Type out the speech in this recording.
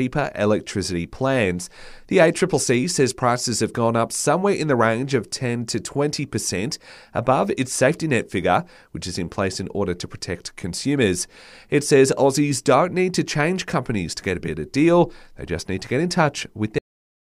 cheaper electricity plans. The ACCC says prices have gone up somewhere in the range of 10 to 20% above its safety net figure, which is in place in order to protect consumers. It says Aussies don't need to change companies to get a better deal, they just need to get in touch with their